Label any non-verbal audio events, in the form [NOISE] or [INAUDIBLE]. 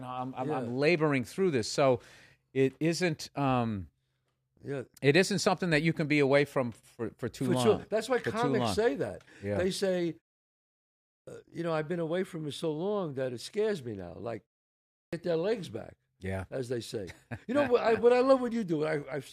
know, I'm, I'm, yeah. I'm, laboring through this. So it isn't. Um, yeah. It isn't something that you can be away from for, for too for long. Sure. That's why for comics say that. Yeah. They say, you know, I've been away from it so long that it scares me now. Like get their legs back. Yeah. As they say. [LAUGHS] You know, what, I, what I love what you do, I, I've